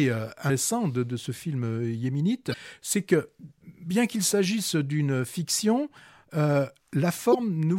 intéressant de, de, ce film yéménite, c'est que bien qu'il s'agisse d'une fiction, euh, la forme nous